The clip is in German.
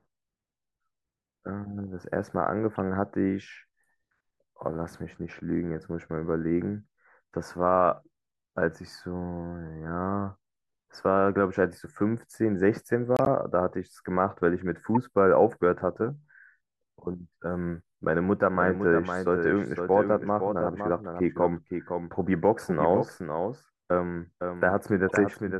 Äh, Das erste Mal angefangen hatte ich, oh, lass mich nicht lügen, jetzt muss ich mal überlegen. Das war, als ich so, ja, das war, glaube ich, als ich so 15, 16 war. Da hatte ich es gemacht, weil ich mit Fußball aufgehört hatte. Und ähm, meine Mutter meinte, ich sollte irgendeine Sportart machen. Dann habe ich gedacht, okay, komm, probier Boxen aus. Ähm, da hat es mir tatsächlich,